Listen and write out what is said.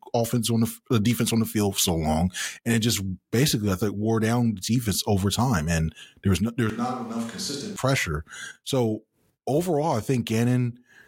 offense on the, the defense on the field so long, and it just basically I think wore down the defense over time. And there was no, there was not enough consistent pressure. So overall, I think Gannon